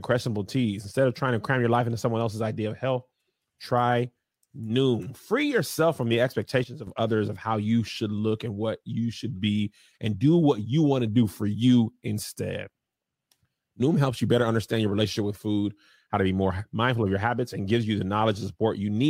questionable teas. Instead of trying to cram your life into someone else's idea of health, try Noom. Free yourself from the expectations of others of how you should look and what you should be, and do what you want to do for you instead. Noom helps you better understand your relationship with food, how to be more mindful of your habits, and gives you the knowledge and support you need